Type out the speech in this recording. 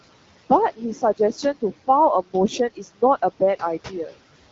but his suggestion to file a motion is not a bad idea